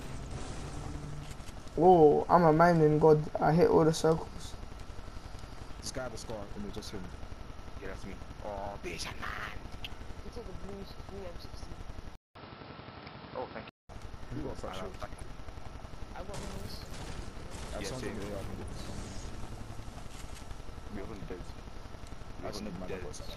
Whoa, I'm a man in God. I hit all the circles. This guy was a and we just hit me. Yeah, that's me. Oh, bitch, I'm man. It's like a blue, blue m 16 Oh, thank you. You got flash shield. I got I have something really happened with this. We haven't dead. We haven't dead.